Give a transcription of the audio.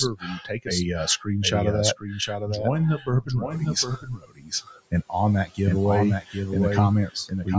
a review, take us a, a uh, screenshot of that, join the Bourbon Roadies, and on that giveaway in the comments, leave